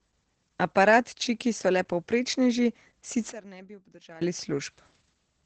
Aparatčiki so le povprečneži, sicer ne bi obdržali služb.